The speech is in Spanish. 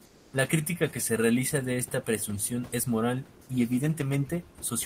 La crítica que se realiza de esta presunción es moral y, evidentemente,